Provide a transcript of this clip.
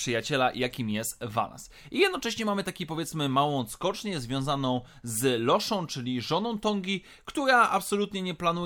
przyjaciela, jakim jest Vanas. I jednocześnie mamy taki powiedzmy małą skocznię związaną z Loszą, czyli żoną Tongi, która absolutnie nie planuje